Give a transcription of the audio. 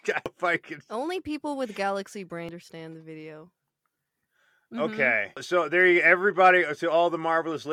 I if I can. Only people with galaxy brain understand the video. Mm-hmm. Okay, so there you, everybody, uh, to all the marvelous